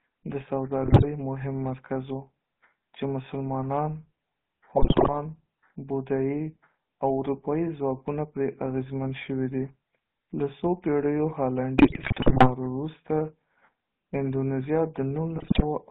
د سوداګرۍ مهم مرکز و، چې مسلمان، هندوان، بودایي او اروپایي ځواکونه پرې اغېزمن شوي دي. له څو پېړیو هالنډي استعمار وروسته، اندونیزیا د نولس سوه